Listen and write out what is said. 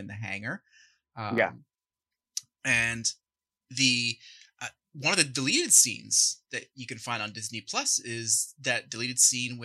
in the hangar. Um, yeah. And the one of the deleted scenes that you can find on Disney Plus is that deleted scene